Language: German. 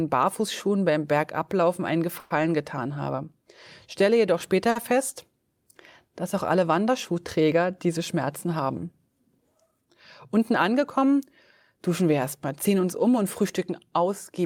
Barfußschuhen beim Bergablaufen einen Gefallen getan habe. Stelle jedoch später fest, dass auch alle Wanderschuhträger diese Schmerzen haben. Unten angekommen, duschen wir erstmal, ziehen uns um und frühstücken ausgiebig.